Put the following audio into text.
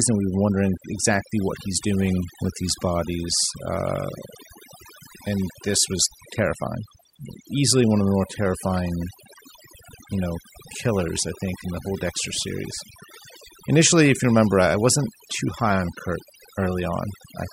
we've been wondering exactly what he's doing with these bodies, uh, and this was terrifying. Easily one of the more terrifying, you know, killers I think in the whole Dexter series. Initially, if you remember, I wasn't too high on Kurt early on. I, th-